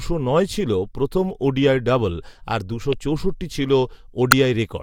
দুশো নয় ছিল প্রথম ওডিআই ডাবল আর দুশো চৌষট্টি ছিল ওডিআই রেকর্ড